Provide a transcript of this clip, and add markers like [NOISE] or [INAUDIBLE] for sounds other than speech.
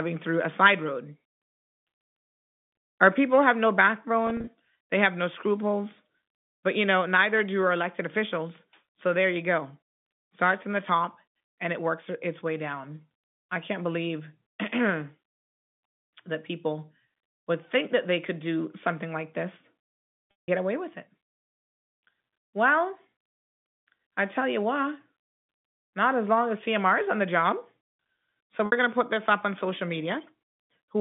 through a side road. Our people have no backbone, they have no scruples, but you know, neither do our elected officials. So there you go. Starts in the top and it works its way down. I can't believe [CLEARS THROAT] that people would think that they could do something like this get away with it. Well, I tell you why. not as long as CMR is on the job. So we're going to put this up on social media.